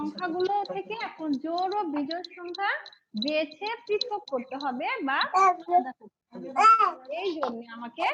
সংখ্যাগুলো থেকে এখন জোর ও বিজোড় সংখ্যা বেছে পৃথক করতে হবে বা এই জন্য আমাকে